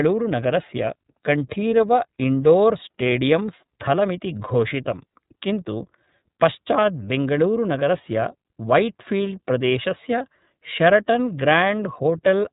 बेङ्गळूरुनगरस्य Kanteerava indoor stadium स्थलमिति घोषितं किन्तु पश्चात् बेङ्गळूरुनगरस्य वैट्फ़ील्ड् प्रदेशस्य शेरटन् ग्राण्ड् होटेल्